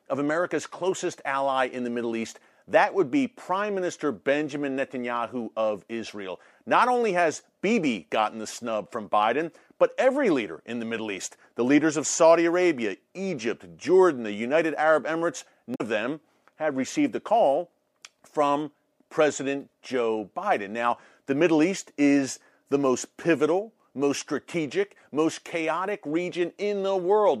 of America's closest ally in the Middle East. That would be Prime Minister Benjamin Netanyahu of Israel. Not only has Bibi gotten the snub from Biden, but every leader in the Middle East. The leaders of Saudi Arabia, Egypt, Jordan, the United Arab Emirates, of them had received a call from President Joe Biden. Now, the Middle East is the most pivotal, most strategic, most chaotic region in the world.